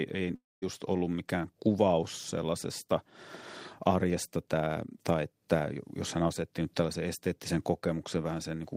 ei niin just ollut mikään kuvaus sellaisesta – arjesta tämä, tai että jos hän asetti nyt tällaisen esteettisen kokemuksen vähän sen niin kuin